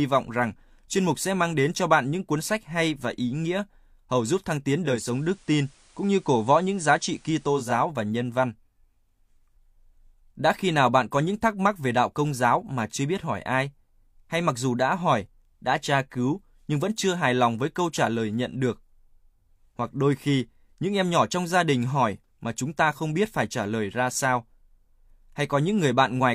vọng rằng chuyên mục sẽ mang đến cho bạn những cuốn sách hay và ý nghĩa, hầu giúp thăng tiến đời sống đức tin cũng như cổ võ những giá trị Kitô giáo và nhân văn. Đã khi nào bạn có những thắc mắc về đạo công giáo mà chưa biết hỏi ai? Hay mặc dù đã hỏi, đã tra cứu nhưng vẫn chưa hài lòng với câu trả lời nhận được hoặc đôi khi những em nhỏ trong gia đình hỏi mà chúng ta không biết phải trả lời ra sao. Hay có những người bạn ngoài